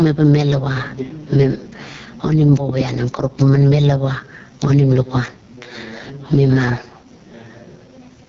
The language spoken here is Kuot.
meba melawa onim bovianam karuk, baan melawa onim lakuan, me. Maun,